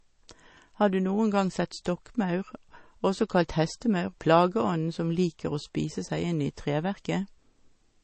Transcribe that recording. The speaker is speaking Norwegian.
Har du noen gang sett stokkmaur, også kalt hestemaur, plageånden som liker å spise seg inn i treverket?